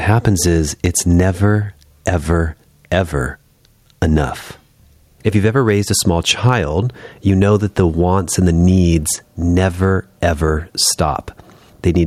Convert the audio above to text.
happens is it's never, ever, ever enough. If you've ever raised a small child, you know that the wants and the needs never, ever stop. They need